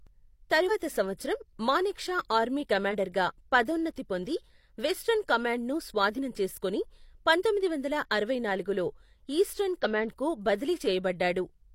తరువాత సంవత్సరం, మానెక్షా ఆర్మీ కమాండర్గా పదోన్నతి పొంది వెస్ట్రన్ కమాండ్ను స్వాధీనం చేసుకుని, పంతొమ్మిది వందల అరవై నాలుగులో ఈస్టర్న్ కమాండ్కు బదిలీ చేయబడ్డాడు.